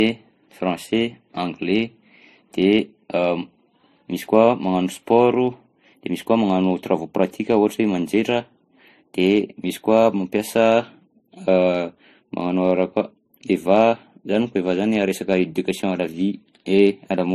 français, anglais de misy koa magnano sport, de misy magnano travaux pratika ohatra hoe manjaitra; de misy koa mampiasa magnano araha koa EVA, zany monko EVA zany resaka éducation à la vie et à